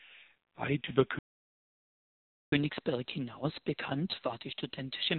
Weit über Königsberg hinaus bekannt war die studentische